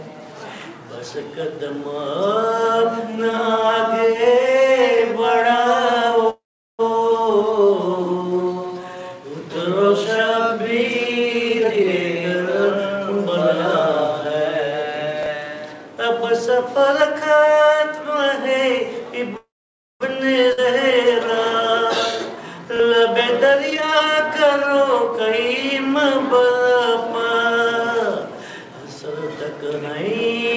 بس اپنا آگے بڑھاؤ اترو سا ابن زہرا لب دریا کرو قیم برپا حسر تک نہیں